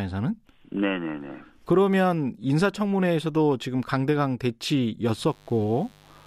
입장에서는. 네네네. 그러면 인사청문회에서도 지금 강대강 대치였었고